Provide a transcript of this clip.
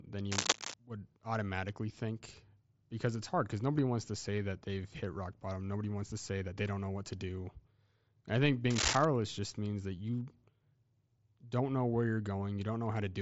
than you would automatically think because it's hard because nobody wants to say that they've hit rock bottom. Nobody wants to say that they don't know what to do. I think being powerless just means that you don't know where you're going, you don't know how to do